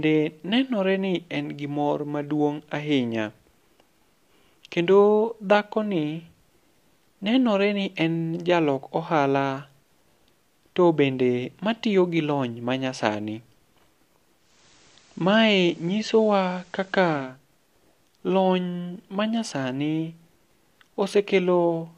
nenore ni en gi mor maduong' ahinya. Kendo dhakoni, nenore ni en jalok ohala, to bende matiyo gi lony manyasani. Mae nyisowa kaka lony manyasani osekelo